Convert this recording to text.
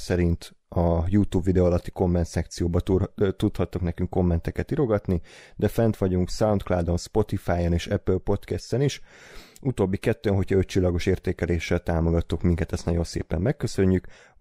szerint a YouTube videó alatti komment szekcióba tudhattok nekünk kommenteket irogatni, de fent vagyunk Soundcloud-on, Spotify-on és Apple Podcast-en is. Utóbbi kettőn, hogyha ötcsillagos értékeléssel támogattok minket, ezt nagyon szépen megköszönjük.